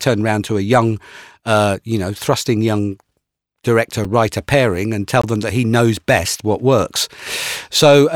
turn around to a young, uh, you know, thrusting young director writer pairing and tell them that he knows best what works. So